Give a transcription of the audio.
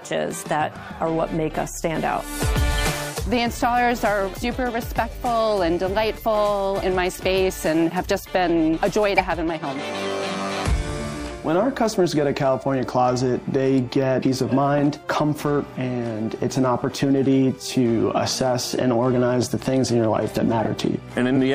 touches that are what make us stand out. The installers are super respectful and delightful in my space and have just been a joy to have in my home. When our customers get a California closet, they get peace of mind, comfort, and it's an opportunity to assess and organize the things in your life that matter to you. And in the